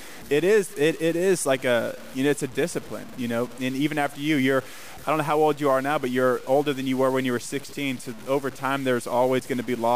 it is it it is like a you know it's a discipline, you know. And even after you, you're I don't know how old you are now, but you're older than you were when you were 16. So over time, there's always going to be